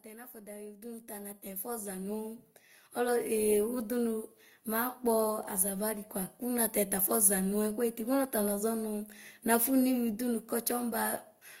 atanita naƒɛdaxa ʋdʋnʋ ta natɛ fɔʒanʋ ɔlɔdi ʋdʋnʋ makpɔ azara di kwa kʋnʋ atɛta aƒɔ nanʋ ɛkʋɛ ayʋti kʋnɔ ta nazɔni nafʋnʋ niwi ʋdʋnʋ kɔtsɔ nibaxa